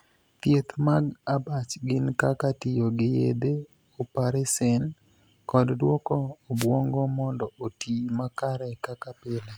Thieth mag abach gin kaka tiyo gi yedhe, oparesen, kod duoko obuongo mondo otii makare kaka pile.